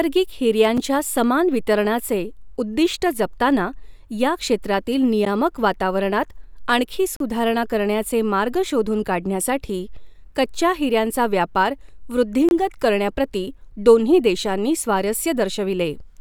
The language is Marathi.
हिऱ्यांच्या समान वितरणाचे उद्दिष्ट जपताना या क्षेत्रातील नियामक वातावरणात आणखी सुधारणा करण्याचे मार्ग शोधून काढण्यासाठी कच्च्या हिऱ्यांचा व्यापार वृद्धिंगत करण्याप्रति दोन्ही देशांनी स्वारस्य दर्शविले.